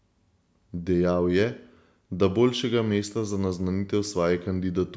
Dejal je, da boljšega mesta za naznanitev svoje kandidature